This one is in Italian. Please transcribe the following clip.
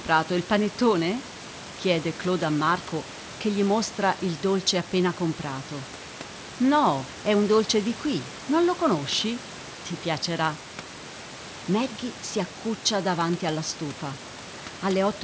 comprato il panettone? chiede Claude a Marco che gli mostra il dolce appena comprato. No, è un dolce di qui. Non lo conosci? Ti piacerà. Maggie si accuccia davanti alla stufa. Alle otto